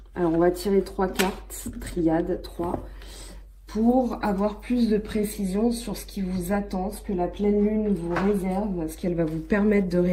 alors on va tirer trois cartes, triade, trois pour avoir plus de précision sur ce qui vous attend, ce que la pleine lune vous réserve, ce qu'elle va vous permettre de